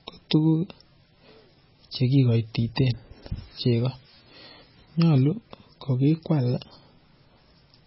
ko tukuk chekikoititen chego nyolu ko kikoal